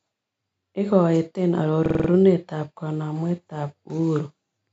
Igoeten arorunetap kanamwetap uhuru